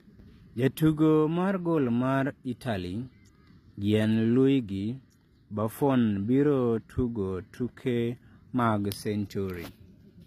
Jatugo mar goal ma Italy, Gianluigi Buffon biro tugo tuke mag 'century'